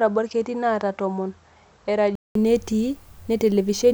rubat, ketii naata tomon, eradio neeti ne televishen